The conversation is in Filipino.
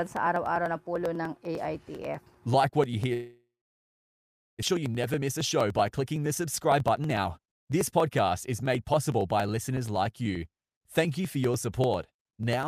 sa araw-araw na pulo ng AITF. Like what you hear sure you never miss a show by clicking the subscribe button now. This podcast is made possible by listeners like you. Thank you for your support. Now,